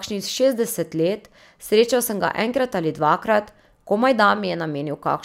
kakšnih šestdeset let, srečal sem ga enkrat ali dvakrat, komajda mi je namenil